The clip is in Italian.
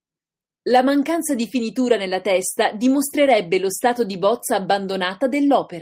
La mancanza di finitura nella testa dimostrerebbe lo stato di bozza abbandonata dell'opera.